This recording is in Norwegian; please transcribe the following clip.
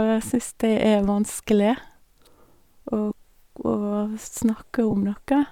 jeg syns det er vanskelig å ko å snakke om noe.